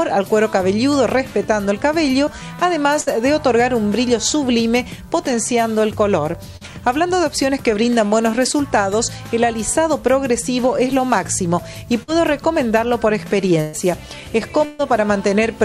al cuero cabelludo respetando el cabello, además además de otorgar un brillo sublime potenciando el color. Hablando de opciones que brindan buenos resultados, el alisado progresivo es lo máximo y puedo recomendarlo por experiencia. Es cómodo para mantener